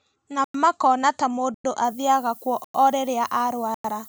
Na makona ta mũndũ athiaga kuo o rĩrĩa arũara